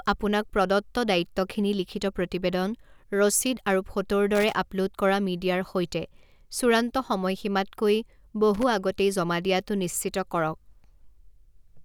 আপোনাক প্ৰদত্ত দায়িত্বখিনি লিখিত প্ৰতিবেদন, ৰচিদ আৰু ফোটোৰ দৰে আপলোড কৰা মিডিয়াৰ সৈতে চূড়ান্ত সময়সীমাতকৈ বহু আগতেই জমা দিয়াটো নিশ্চিত কৰক।